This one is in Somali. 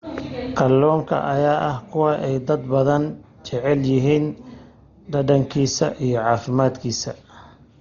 Kalluunka ayaa ah kuwa ay dad badan jecel yihiin dhadhankiisa iyo caafimaadkiisa.